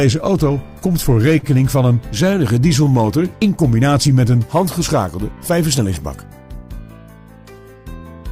deze auto komt voor rekening van een zuinige dieselmotor in combinatie met een handgeschakelde vijfversnellingsbak.